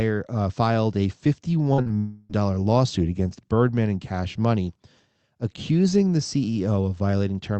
uh, filed a $51 lawsuit against Birdman and Cash Money, accusing the CEO of violating terms